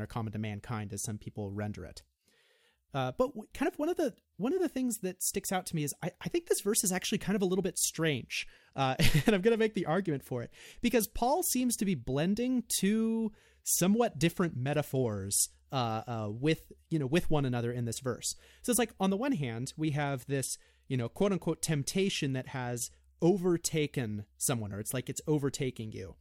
or common to mankind as some people render it. Uh, but w- kind of one of the one of the things that sticks out to me is I, I think this verse is actually kind of a little bit strange, uh, and I'm going to make the argument for it because Paul seems to be blending two somewhat different metaphors uh, uh, with you know with one another in this verse. So it's like on the one hand we have this you know quote unquote temptation that has overtaken someone or it's like it's overtaking you.